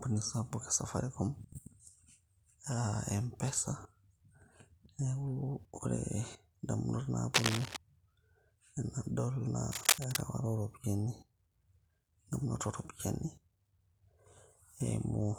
sapuk e safaricom uh, mpesa neeku ore indamunot naaponu enadol naa erewata oropiyiani eng'amunoto oropiyiani eimu